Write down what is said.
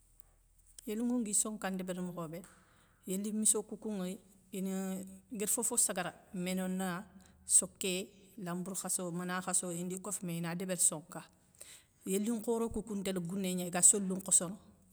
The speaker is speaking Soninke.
Yélounŋou ngui sonka ndébérini mokhobé, yéli misso kou kounŋa ineu igara fofo sagara ménona, soké, lambourr khasso, mana khasso, indi kofoumé ina débéri sonka. Yélinkhoro kou kou ntélé gouné gna iga solou nkhossono,